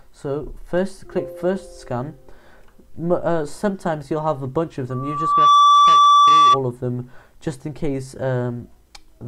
So first, click first scan. M uh, sometimes you'll have a bunch of them. You're just gonna have to check through all of them just in case um,